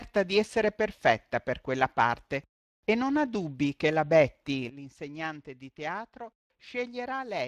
di essere perfetta per quella parte e non ha dubbi che la Betty, l'insegnante di teatro, sceglierà lei